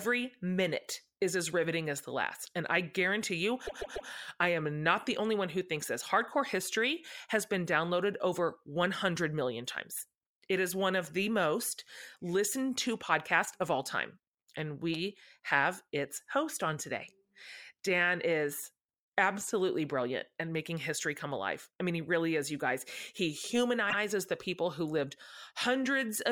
every minute is as riveting as the last. And I guarantee you, I am not the only one who thinks this. Hardcore History has been downloaded over 100 million times. It is one of the most listened to podcasts of all time. And we have its host on today. Dan is absolutely brilliant and making history come alive. I mean, he really is, you guys. He humanizes the people who lived hundreds of